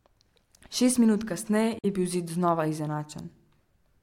Šest minut kasneje je bil izid znova izenačen.